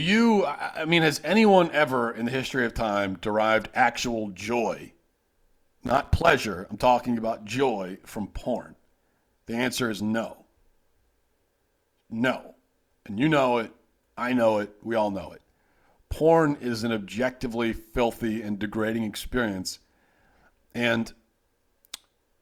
you, I mean, has anyone ever in the history of time derived actual joy, not pleasure, I'm talking about joy from porn? The answer is no. No. And you know it. I know it. We all know it. Porn is an objectively filthy and degrading experience. And